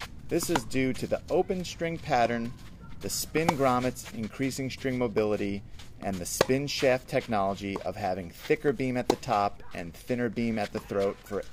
This is due to the open string pattern, the spin grommets increasing string mobility, and the spin shaft technology of having thicker beam at the top and thinner beam at the throat for